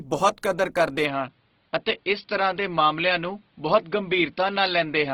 ਬਹੁਤ ਕਦਰ ਕਰਦੇ ਹਾਂ ਅਤੇ ਇਸ ਤਰ੍ਹਾਂ ਦੇ ਮਾਮਲਿਆਂ ਨੂੰ ਬਹੁਤ ਗੰਭੀਰਤਾ ਨਾਲ ਲੈਂਦੇ